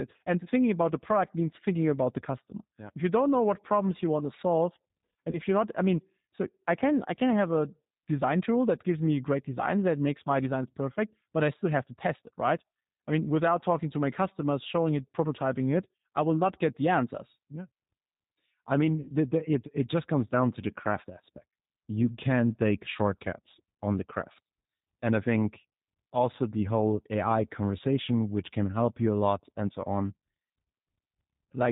it and thinking about the product means thinking about the customer yeah. if you don't know what problems you want to solve and if you're not, I mean, so I can I can have a design tool that gives me great designs that makes my designs perfect, but I still have to test it, right? I mean, without talking to my customers, showing it, prototyping it, I will not get the answers. Yeah. I mean, the, the, it it just comes down to the craft aspect. You can take shortcuts on the craft, and I think also the whole AI conversation, which can help you a lot, and so on. Like